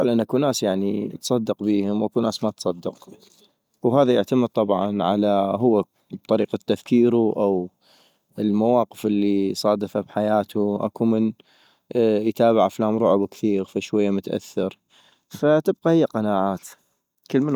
اكو ناس تصدق بيهم واكو ناس ما تصدق - وهذا يعتمد طبعا على هو طريقة تفكيرو أو المواقف الي صادفا بحياتو - اكو من يتابع أفلام رعب كثيغ فشوية متأثر - فتبقى هي قناعات كلمن